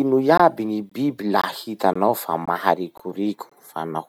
Ino iaby gny biby la hitanao fa maharikoriko? Fa